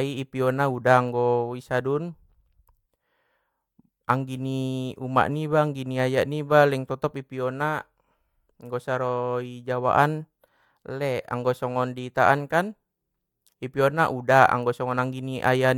lai i piona uda, anggo i sadun anggi ni umak niba anggi ni ayah niba leng totop i piona, anggo saro i jawaan lek, anggo i ita an kan! I piona uda, anggo songon anggi ni ayah